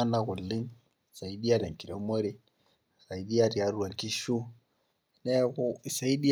oleng iltunganak oleng, isaidia te nkiiremore. eisaidia tiatua nkishu. neeku isaidia